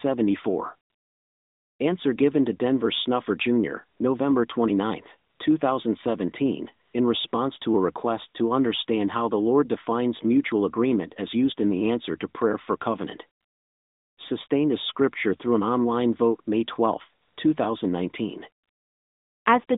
174. Answer given to Denver Snuffer Jr., November 29, 2017, in response to a request to understand how the Lord defines mutual agreement as used in the answer to prayer for covenant. Sustained as scripture through an online vote May 12, 2019. As